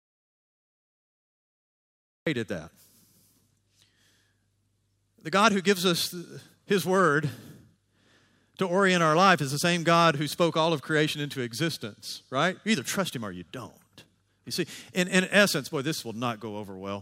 created that? The God who gives us His Word to orient our life is the same God who spoke all of creation into existence, right? You either trust Him or you don't. You see, in, in essence, boy, this will not go over well.